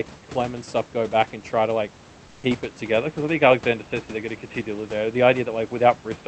Clem and stuff go back and try to like keep it together, because I think Alexander says they're going to continue there. The idea that like without Bristow holding